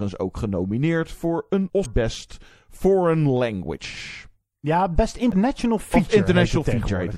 ook genomineerd voor een Best Foreign Language. Ja, best international feature. international feature heet